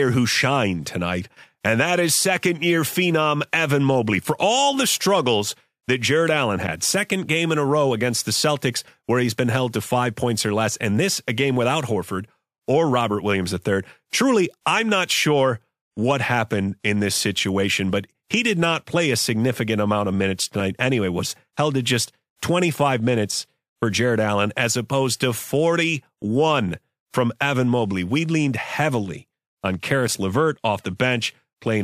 who shined tonight, and that is second year phenom Evan Mobley. For all the struggles that Jarrett Allen had, second game in a row against the Celtics where he's been held to five points or less, and this a game without Horford or Robert Williams III. Truly, I'm not sure what happened in this situation, but he did not play a significant amount of minutes tonight anyway, was held to just 25 minutes for Jarrett Allen as opposed to 41 from Evan Mobley. We leaned heavily on Caris LeVert off the bench, playing